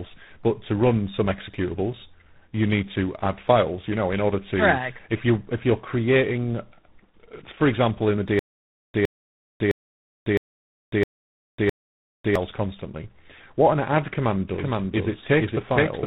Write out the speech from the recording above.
But to run some executables, you need to add files. You know, in order to Correct. if you if you're creating, for example, in the DNI files constantly. What an add command does is it takes the files,